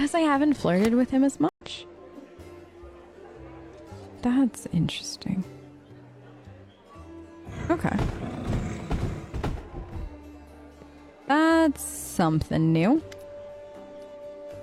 because I haven't flirted with him as much? That's interesting. Okay. That's something new.